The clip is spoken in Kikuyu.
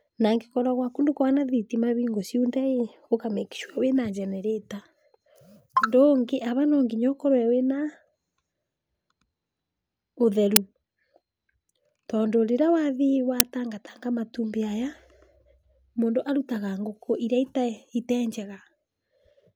na angĩkorwo gwaku ndũkoragwa na thitima hingo ciothe ĩ ũka make sure wĩna generĩta, ũndũ ũngi haha no nginya ũkorwe wĩna ũtheru, tondũ rĩrĩa wathiĩ watataka matumbĩ aya mũndũ arutaga ngũkũ iria itenjega.